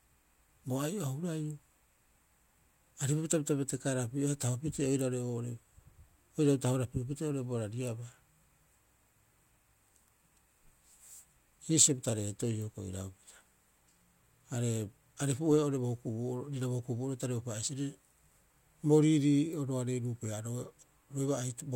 bo ai'o a huraiiu, aripupita pita betekaarapiu'aha taho pitee oirare oo'ore oirau tahorapiupitee oo'ore barariabaa. Iisio pita reetoiiu hioko'i iraupita. Are aripu'ohe oo'ore riira bo hukubuu'oro bo pa'esirei bo riirii'oroare ruupehaaroeuba bo